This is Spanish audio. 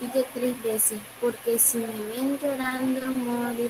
tres veces, ""Porque, si me ven llorando,